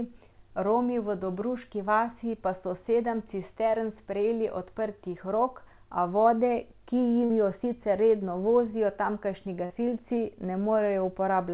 Romi v Dobruški vasi pa so sedem cistern sprejeli odprtih rok, a vode, ki jim jo sicer redno vozijo tamkajšnji gasilci, ne morejo uporabljati.